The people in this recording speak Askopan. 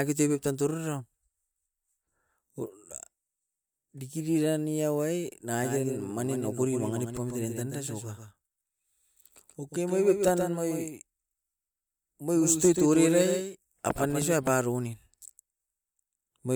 makete pep tan torerau, dikidiki rania wai nagaken manin okori manginip paumit eran tande soccer. Oke amai pep tan mai, mai uste torirai apanisua paronin. Moi